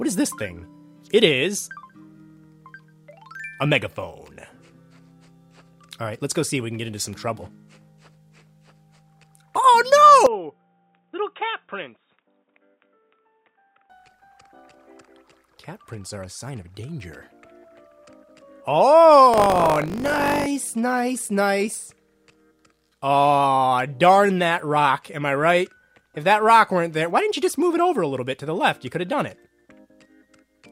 What is this thing? It is a megaphone. Alright, let's go see if we can get into some trouble. Oh no! Little cat prints! Cat prints are a sign of danger. Oh, nice, nice, nice. Oh, darn that rock, am I right? If that rock weren't there, why didn't you just move it over a little bit to the left? You could have done it.